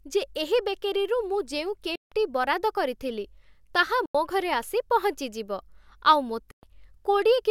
ଯେ ଏହି ବେକେରୀରୁ ମୁଁ ଯେଉଁ କେକ୍‌ଟି ବରାଦ କରିଥିଲି, ତାହା ମୋ ଘରେ ଆସି ପହଞ୍ଚିଯିବ, ଆଉ ମୋତେ କୋଡ଼ିଏ